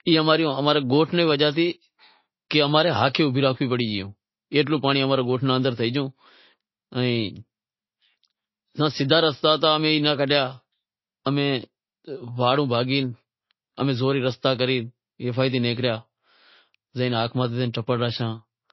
ای ہمارے گوٹھ تی حالت تھی کہ ہمیں سیدہا رستا ناں کاڈھیا، امیں واڑو بھاگی، زوری رستا کری پسے نیکریا، کہ